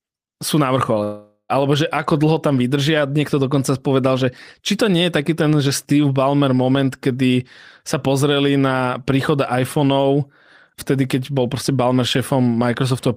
sú na vrchole Alebo že ako dlho tam vydržia. Niekto dokonca povedal, že či to nie je taký ten, že Steve Ballmer moment, kedy sa pozreli na príchod iPhoneov vtedy, keď bol proste Balmer šéfom Microsoftu a